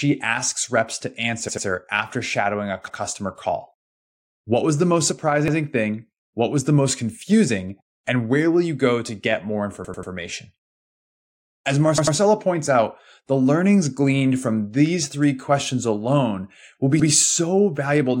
she asks reps to answer after shadowing a customer call. What was the most surprising thing? What was the most confusing? And where will you go to get more information? As Marcela points out, the learnings gleaned from these three questions alone will be so valuable,